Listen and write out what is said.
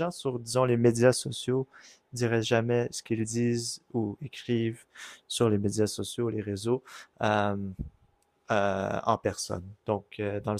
gens sur, disons, les médias sociaux diraient jamais ce qu'ils disent ou écrivent sur les médias sociaux, les réseaux. Euh, euh, en personne. Donc, euh, dans le